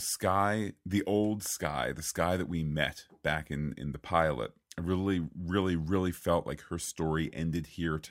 Skye, the old Skye, the Skye that we met back in in the pilot. I really, really, really felt like her story ended here